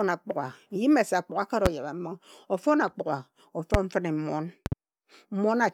akpuga, nyi mese akpuga akara oyebha mbinghe, ofon akpuga ofon fine mmon. Mmon